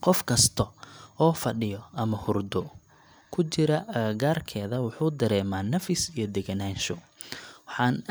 Qof kasta oo fadhiyo ama hurdo ku jira agagaarkeeda wuxuu dareemaa nafis iyo degganaansho. Waxa